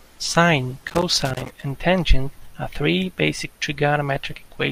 Sine, cosine and tangent are three basic trigonometric equations